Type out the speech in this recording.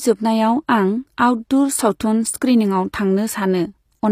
जोबनायाव आंं आउटदुर सावथुन स्क्रिनिंआव थांनो सानो,